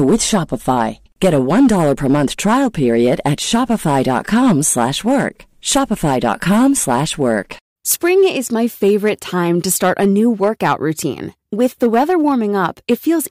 with Shopify. Get a $1 per month trial period at shopify.com/work. shopify.com/work. Spring is my favorite time to start a new workout routine. With the weather warming up, it feels